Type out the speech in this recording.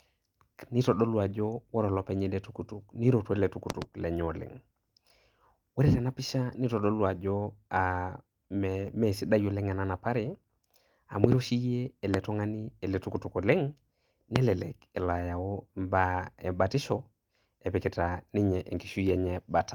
nitodolu ajo ore olopeny ele tukutuk niroto ele tukutuk lenye oleng. ore tena pisha nitodolu ajo mme sidai oleng ena napare, amu eiroshiyie ele tungani ele tukutuk oleng. nelelk elo ayau imbaa ebatisho epikita ninye enkishui enye bata.